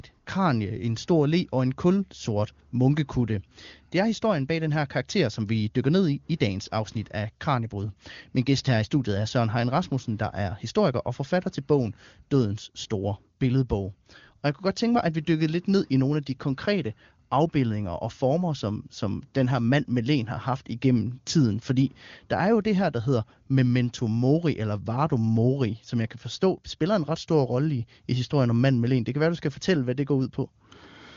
et kranje, en stor le og en kulsort munkekutte. Det er historien bag den her karakter, som vi dykker ned i i dagens afsnit af Kranjebrud. Min gæst her i studiet er Søren Hein Rasmussen, der er historiker og forfatter til bogen Dødens Store Billedbog. Og jeg kunne godt tænke mig, at vi dykkede lidt ned i nogle af de konkrete afbildninger og former, som, som den her mand med len har haft igennem tiden. Fordi der er jo det her, der hedder Memento Mori, eller Vardo Mori, som jeg kan forstå, spiller en ret stor rolle i, i historien om mand med len. Det kan være, du skal fortælle, hvad det går ud på.